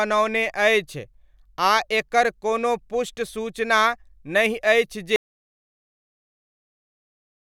बनओने अछि आ एकर कोनो पुष्ट सूचना नहि अछि जे